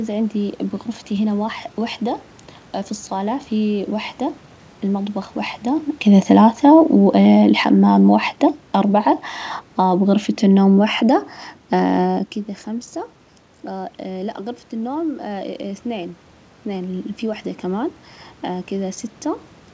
عندي بغرفتي هنا واحدة، في الصالة في واحدة، المطبخ واحدة، كذا ثلاثة، والحمام واحدة، أربعة، بغرفة النوم واحدة، كذا خمسة، لا غرفة النوم اثنين، اثنين في واحدة كمان، كذا ستة،